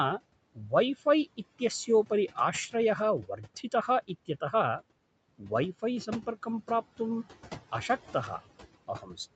wifi इत्यस्योपरि आश्रयः वर्धितः इत्यतः वैफ़ै सम्पर्कं प्राप्तुम् अशक्तः अहं